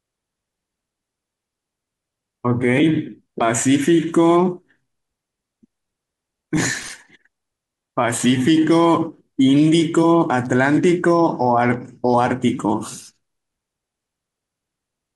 Ok. Pacífico, Pacífico, Índico, Atlántico o, ar- o Ártico.